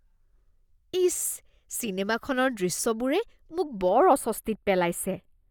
ইচ! চিনেমাখনৰ দৃশ্যবোৰে মোক বৰ অস্বস্তিত পেলাইছে।